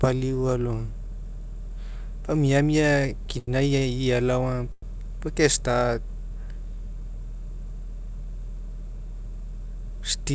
kepalifu alogaina pau miamia kinai ia alao pau ke'start steam